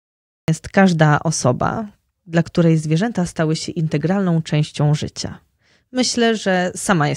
zwierzolubem jest każda osoba, dla której zwierzęta stały się integralną częścią życia. Myślę, że sama